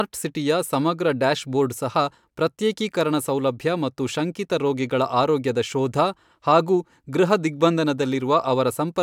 ಸಿಟಿಯ ಸಮಗ್ರ dashboard ಸಹ ಪ್ರತ್ಯೇಕೀಕರಣ ಸೌಲಭ್ಯ ಮತ್ತು ಶಂಕಿತ ರೋಗಿಗಳ ಆರೋಗ್ಯದ ಶೋಧ ಹಾಗೂ ಗೃಹ ದಿಗ್ಭಂದನದಲ್ಲಿರುವ ಅವರ